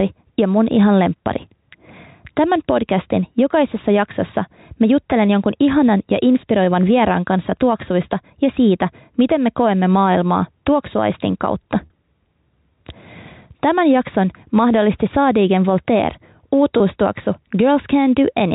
ja mun ihan lempari. Tämän podcastin jokaisessa jaksossa me juttelen jonkun ihanan ja inspiroivan vieraan kanssa tuoksuista ja siitä, miten me koemme maailmaa tuoksuaistin kautta. Tämän jakson mahdollisti Saadigen Voltaire – uutuustuoksu Girls Can Do